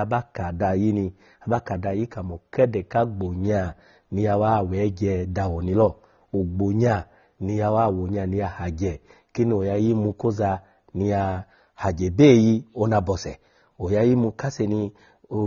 ba ka da ayi ni aba ka da ayi kamo kede ka gbonyani yawa wegye dawo ni lo, ogbonya ni yawa wonya ni ya hagye kini oya yimu koza niya hagye be eyi ona bose, oya yimu kase ni,